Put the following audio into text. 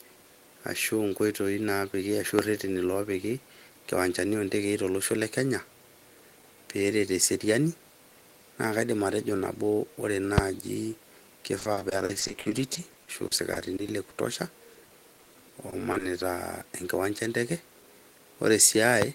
ashu nkoitoi ashu irreteni lopiki inkiwanjani ontekei tolosho le kenya peret eseriani naa kaidim atejo nabo ore naaji kifaa peetae security ashu isikarini le kutosha omanita enkiwanja enteke ore sii ae